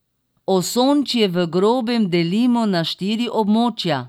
Osončje v grobem delimo na štiri območja.